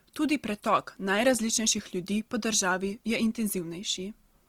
Tudi pretok najrazličnejših ljudi po državi je intenzivnejši.